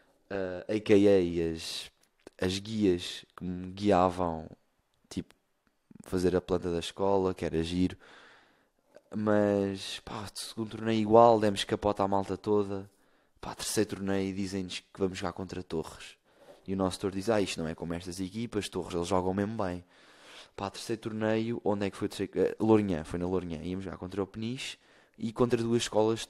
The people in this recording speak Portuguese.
uh, ah, a.k.a. As, as guias que me guiavam, tipo, fazer a planta da escola, que era giro. Mas, pá, segundo torneio igual, demos capota à malta toda. Pá, terceiro torneio dizem-nos que vamos jogar contra Torres. E o nosso torre diz, ah, isto não é como estas equipas, Torres, eles jogam mesmo bem. Pá, terceiro torneio, onde é que foi o terceiro? Uh, Lourinhã, foi na Lourinhã. Íamos jogar contra o Peniche e contra duas escolas de